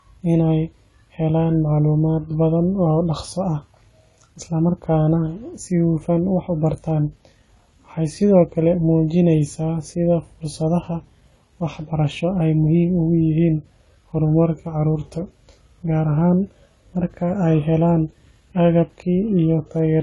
inay helan macalumat bathan oo daqso aah Isla markana si hufan wax u bartan, waxasthokali mujineysah fursadaha waxbarashada aay muhim ugu yahin hormarka caruurta kaar ahaan markay aay helan agabki iyo beredi